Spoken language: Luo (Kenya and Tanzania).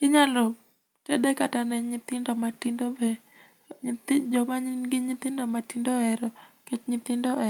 inyalo tede kata ne nyithindo matindo bende joma nigi nyithindo ohere nikech nyithindo